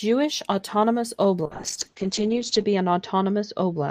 Jewish Autonomous Oblast continues to be an Autonomous Oblast